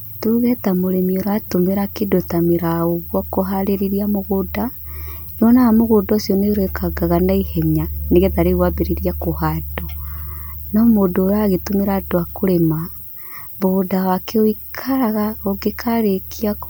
Tuge ta mũrĩmi ũratũmĩra kĩndũ ta mĩraũ ũguo kũharĩrĩria mũgũnda, nĩ wonaga mũgũnda ũcio nĩ ũrĩkangaga naihenya, nĩgetha rĩu wambĩrĩrie kũhandwo. No mũndũ ũragĩtũmĩra andũ a kũrĩma, mũgũnda wake ũikaraga ũngĩkarĩkia